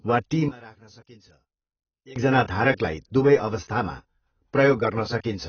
वा टीमा राख्न सकिन्छ, एकजना धारकलाई दुवै अवस्थामा प्रयोग गर्न सकिन्छ।